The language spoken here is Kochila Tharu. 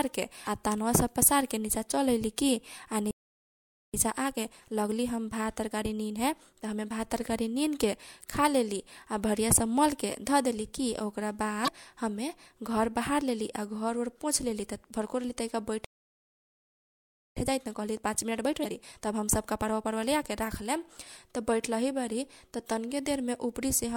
के आ तनवा सब पसार के नीचा चल अइली की। आ निचा आके लगली हम भात, तरकारी निने त हमे भात, तरकारी निनके खालेली आ भरीया सब मलके धदेली की। ओकरा बाद हमे घर बहार लेली आ घर वर पोछ लेली। त भरको रहली तैका बैठे जाइत न कहली पाँच मिनेट बैठ रहै तारी तब हम सब कपरवा ओपरवा लेआके राख लेम । त बैठ लही बारी त तके देरमे उपरी से